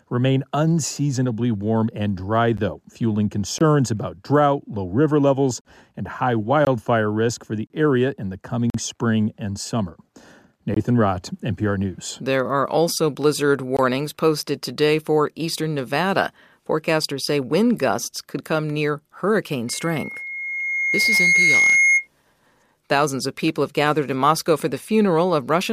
remain unseasonably warm and dry, though, fueling concerns about drought, low river levels, and high wildfire risk for the area in the coming spring and summer. Nathan Rott, NPR News. There are also blizzard warnings posted today for eastern Nevada. Forecasters say wind gusts could come near hurricane strength. This is NPR. Thousands of people have gathered in Moscow for the funeral of Russian